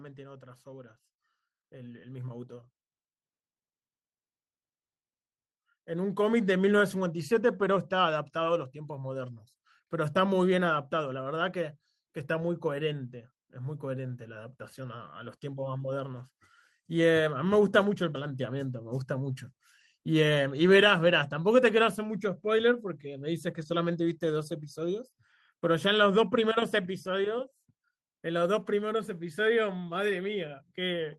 también tiene otras obras el, el mismo autor. en un cómic de 1957, pero está adaptado a los tiempos modernos. Pero está muy bien adaptado, la verdad que, que está muy coherente, es muy coherente la adaptación a, a los tiempos más modernos. Y eh, a mí me gusta mucho el planteamiento, me gusta mucho. Y, eh, y verás, verás, tampoco te quiero hacer mucho spoiler porque me dices que solamente viste dos episodios, pero ya en los dos primeros episodios, en los dos primeros episodios, madre mía, que,